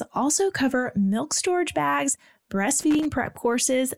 also cover milk storage bags, breastfeeding prep courses,